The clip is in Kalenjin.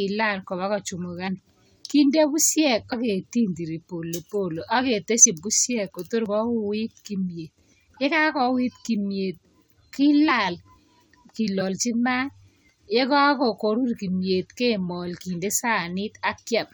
kilal kobo kochamukan kinde bushek ak ketui polepole ak keteshi bushek kotur kouit, ye kakouit kimyet kilal kilalji maat ye kakorur kimyet kemolji sanik ak kiam.